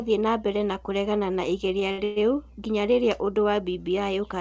Tũgũthiĩ na mbere kũregana na igeria rĩu, nginya rĩrĩa ũndũ wa BBI